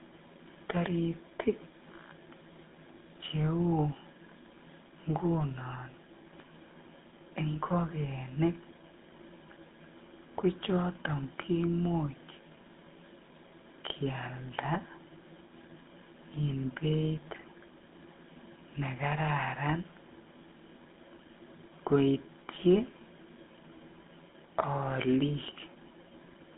taritik cheu ingunon ingogenik noton ingunon kiyakda en beit nekararan koityi olik